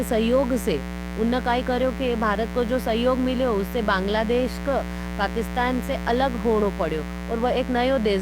सहयोग से जो सहयोग मिलयों उस से बांग्लादेश को पाकिस्तान से अलग होना पडयो और एक अलग देश